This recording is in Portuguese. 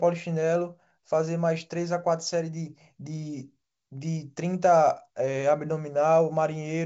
polichinelo, fazer mais três a quatro séries de, de, de 30 eh, abdominal, marinheiro.